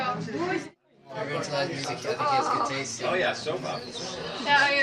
soap operas. Yeah, I,